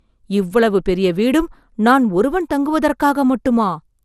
இவ்வளவு பெரிய வீடும் நான் ஒருவன் தாங்குவதற்காக மட்டுமா!